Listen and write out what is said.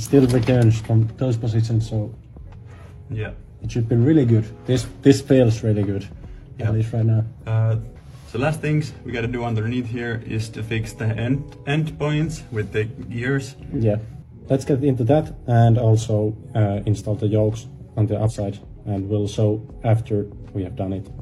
still returns from those positions. So yeah, it should be really good. This this feels really good, yeah. at least right now. Uh, so last things we gotta do underneath here is to fix the end end points with the gears. Yeah, let's get into that and also uh, install the yokes on the upside and we'll show after we have done it